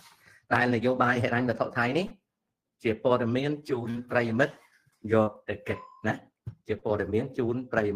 ដែលនយោបាយហិរញ្ញវត្ថុថៃនេះ ជាព័ត៌មានជូនប្រិមិត្តយកទៅគិតណាជាព័ត៌មានជូនប្រិ